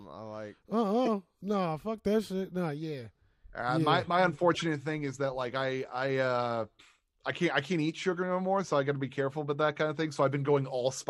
i I like uh uh-uh. uh no fuck that shit no nah, yeah. Uh, yeah. My my unfortunate thing is that like I I uh I can't I can't eat sugar no more, so I got to be careful about that kind of thing. So I've been going all